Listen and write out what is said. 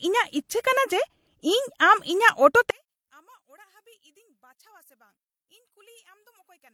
ᱤᱧᱟᱹᱜ ᱤᱪᱪᱷᱟᱹ ᱠᱟᱱᱟ ᱡᱮ ᱤᱧ ᱟᱢ ᱤᱧᱟᱹᱜ ᱚᱴᱳ ᱛᱮ ᱟᱢᱟᱜ ᱚᱲᱟᱜ ᱦᱟᱹᱵᱤᱡ ᱤᱫᱤᱧ ᱵᱟᱪᱷᱟᱣᱟ ᱥᱮ ᱵᱟᱝ ᱾ ᱤᱧ ᱠᱩᱞᱤᱭᱤᱡ ᱟᱢᱫᱚᱢ ᱚᱠᱚᱭ ᱠᱟᱱᱟ